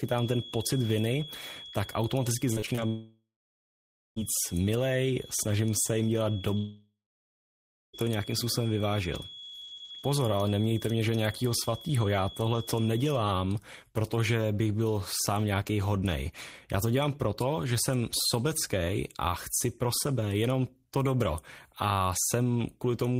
chytám ten pocit viny, tak automaticky začíná víc milej, snažím se jim dělat dobro, to nějakým způsobem vyvážil. Pozor, ale nemějte mě, že nějakýho svatýho. Já tohle to nedělám, protože bych byl sám nějaký hodnej. Já to dělám proto, že jsem sobecký a chci pro sebe jenom to dobro. A jsem kvůli tomu